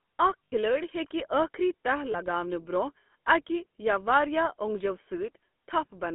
اکھ کھلٲڑۍ ہیکہِ آخری تہہ لگاونہٕ برونٛہہ اکِہ یا واریاہ اونٛگجو سۭتۍ تَھپھ